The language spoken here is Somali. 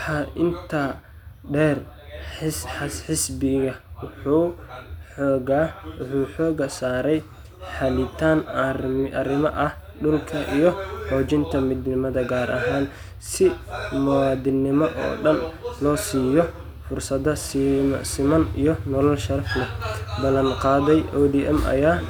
Waxaa intaa dheer, xisbiga wuxuu xoogga saaraya xallinta arrimaha dhulka iyo xoojinta midnimada qaran, si muwaadiniinta oo dhan loo siiyo fursado siman iyo nolol sharaf leh. Ballanqaadyada ODM ayaa